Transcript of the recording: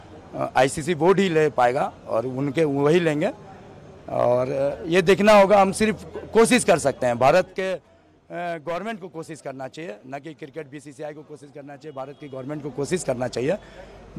ICC board ही ले पाएगा और उनके वही लेंगे और ये देखना होगा हम सिर्फ कोशिश कर सकते हैं भारत के गवर्नमेंट को कोशिश करना चाहिए न कि क्रिकेट बीसीसीआई को कोशिश करना चाहिए भारत की गवर्नमेंट को कोशिश करना चाहिए